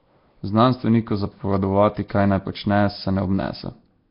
Znanstveniku zapovedovati, kaj naj počne, se ne obnese.